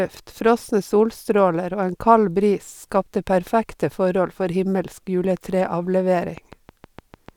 frosne solstråler og en kald bris skapte perfekte forhold for himmelsk juletreavlevering.